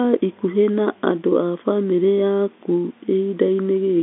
ikuhĩ na andũ a bamĩrĩ yaku kĩhindai-inĩ